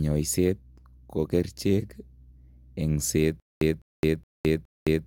Kanyoiseet ko kercheek, eng'seet